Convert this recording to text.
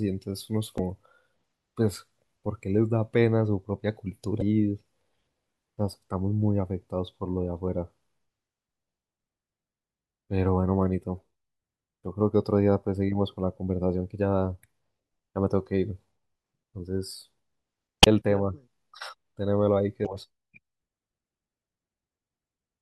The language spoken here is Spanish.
así, entonces uno es como, pues, ¿por qué les da pena su propia cultura, país? Nos estamos muy afectados por lo de afuera, pero bueno, manito, yo creo que otro día pues seguimos con la conversación que ya Ya me tengo que ir. Entonces, el tema. pues. Tenémelo ahí que hablamos.